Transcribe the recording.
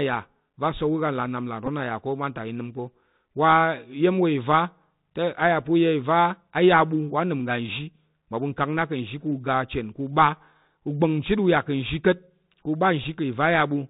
yà va̱ asa̱l- wu aga nlà nnap là va̱ wan ta i nəm ko, wa iya̱m wa ìva a yà pa̱ u ya ìva a ya ɓu wa anəm ga nzhi mmaɓu ka̱ nkang na ka̱ nzhi kang u ga achen kang u ɓa u gba̱ng chit u yà ka̱ nzhi ka̱t kang u ɓa nzhi ka̱ ìva ya ɓu